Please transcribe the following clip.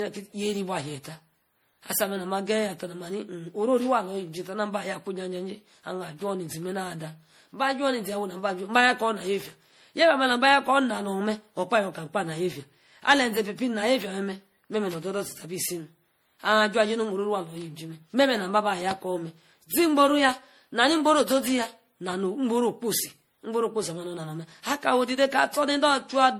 am kie-tie. yeyi na. ahie tar? Asame. na mi ageya. tah. na ma aha ni nn. oro-ri waa. alor. yim jim tah mba yor akwor ijajie. aha-aju-niȝee mena-ada. mba-aju-ne-ȝee yaa wu. yi nami aba ju? Ayor akor na yefia. yefia alam ba yor. akor. nanor meh. awor ba yor kameh na-nor kam kpa. na. yefia. ibi na-yefia yaa mer memeh nu. odou-dou kpa abi si meh. aha ajua-jie nomu-mu meh. memeh nami aba-ayor akor meh. ze-igboru yaa. na-ni igboru oȝo-ri yaa. na-ni igbor okposi-igboru okposi ameh na-ni. igboru okposi. ala awu odide. aka atsor ajua.